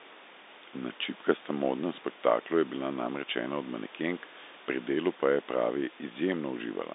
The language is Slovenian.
Na Čipkastem modnem spektaklu je bila namreč ena od manekenk, pri delu pa je, pravi, izjemno uživala.